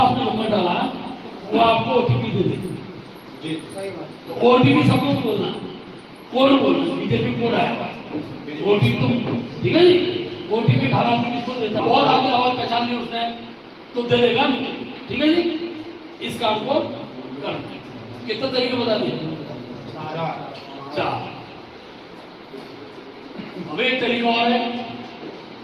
आपने नंबर डाला वो आपको ओटीपी दे देते तो ओटीपी सबको बोलना कौन बोलना बीजेपी कोड आया ओटीपी तुम तो ठीक है जी ओटीपी भारत में किसको देता बहुत आगे आवाज पहचान ली उसने तो दे देगा नहीं ठीक है जी इस काम को कर कितने तरीके बता दिए चार अब एक तरीका और है